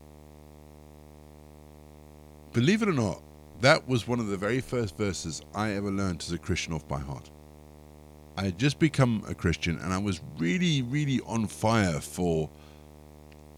Believe it or not, that was one of the very first verses I ever learned as a Christian off by heart. I had just become a Christian and I was really, really on fire for